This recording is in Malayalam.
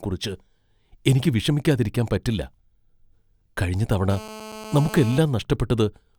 എനിക്ക് വിഷമിക്കാതിരിക്കാൻ പറ്റില്ല. കഴിഞ്ഞ തവണ നമുക്ക് എല്ലാം നഷ്ടപ്പെട്ടത്